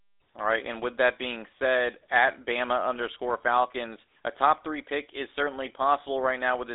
All right. And with that being said, at Bama underscore Falcons, a top three pick is certainly possible right now with